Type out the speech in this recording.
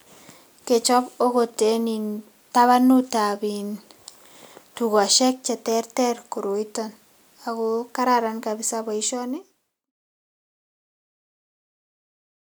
kechob okot en In tabanut ab tugosiek Che terter koroiton ago kararan kabisa boisioni mising en chito netinye tuguk Che